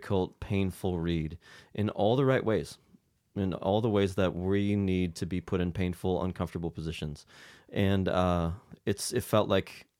difficult, painful read in all the right ways, in all the ways that we need to be put in painful, uncomfortable positions, and uh, it's it felt like